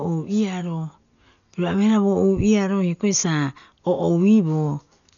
ou'iaroo- piro abeehara bo ou'iaroo hioko'o sa o ouiiboo.